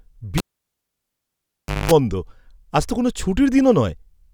বন্ধ! আজ তো কোনো ছুটির দিনও নয়।